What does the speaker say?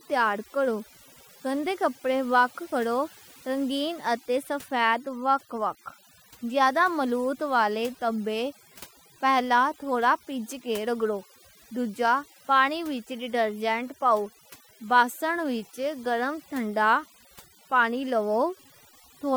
تیار کرو۔ گندے کپڑے وکھ کرو۔ رنگین اتے سفید وکھ وکھ۔ زیادہ ملوّت والے نوں پہلا تھوڑا پِیچھ کے رگڑو۔ دوجا، پانی وچ ڈٹرجنٹ پاؤ۔ ٹب وچ گرم یا ٹھنڈا پانی لاؤ۔